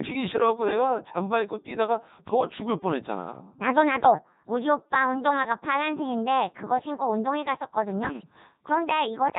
들키기 싫어갖고 내가 잠바 입고 뛰다가 더 죽을 뻔했잖아. 나도 나도 우리 오빠 운동화가 파란색인데 그거 신고 운동회 갔었거든요. 음. 그런데 이